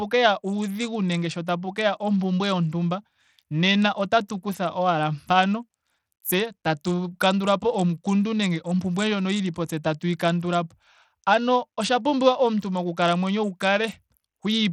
keya uudhigu nenge sho tape keya ompumbwe yontumba nena otatu kutha owala mpano. tse tatu kandulapo omukundu nenge ompumbwe ndjo yilipo tse tatuyi kandulapo. Ano osha pumbiwa omuntu moku kalamwenyo wu kale ho